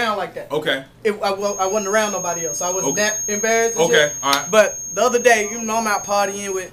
down like that. Okay. If I, well, I wasn't around nobody else, so I wasn't okay. that embarrassed. okay. Shit. All right. But the other day, you know, I'm out partying with